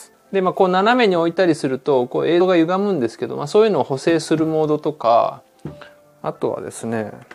でまあこう斜めに置いたりするとこう映像が歪むんですけど、まあ、そういうのを補正するモードとかあとはですね